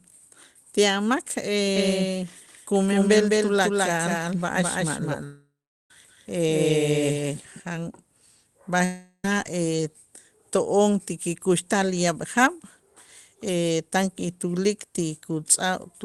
Ti a' mak kumenb'el tulakal b'a'ax ma'lo' jan b'aje'laj to'on ti kikuxtal yaab' jaab' tan kitulik ti kutz'ajto'on